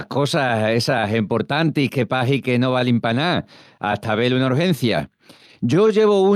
cosas essas que pahi que no valin pa ná, hata avel una urgencia. Yo llevu